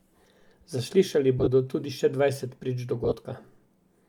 Zaslišali bodo tudi še dvajset prič dogodka.